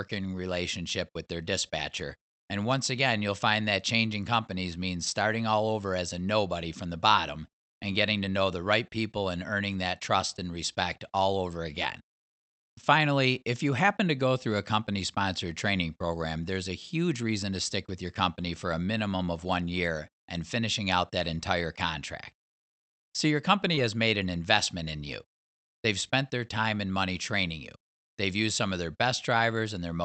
working relationship with their dispatcher. And once again, you'll find that changing companies means starting all over as a nobody from the bottom and getting to know the right people and earning that trust and respect all over again. Finally, if you happen to go through a company sponsored training program, there's a huge reason to stick with your company for a minimum of one year and finishing out that entire contract. So, your company has made an investment in you. They've spent their time and money training you. They've used some of their best drivers and their